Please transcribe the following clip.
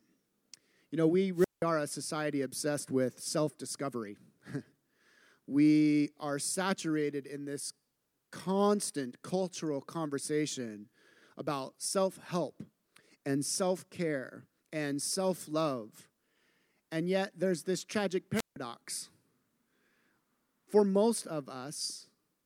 You know, we are a society obsessed with self discovery. we are saturated in this constant cultural conversation about self help and self care and self love. And yet, there's this tragic paradox. For most of us,